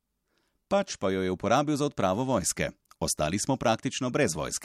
Pač pa jo je uporabil za odpravo vojske: "Ostali smo praktično brez vojske.